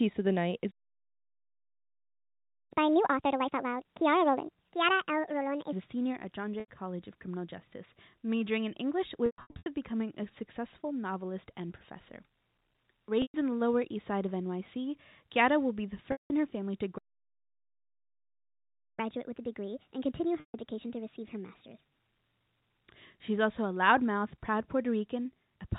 piece of the night is by a new author to Life Out Loud, Kiara Rolon. Kiara L. Rolon is a senior at John Jay College of Criminal Justice, majoring in English with hopes of becoming a successful novelist and professor. Raised in the Lower East Side of NYC, Kiara will be the first in her family to graduate with a degree and continue her education to receive her master's. She's also a loudmouth, proud Puerto Rican, a